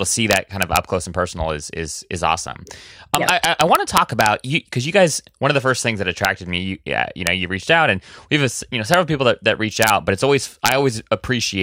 to see that kind of up close and personal is is is awesome um, i i want to talk about you because you guys one of the first things that attracted me you, yeah, you know you reached out and we have a, you know several people that, that reach out but it's always i always appreciate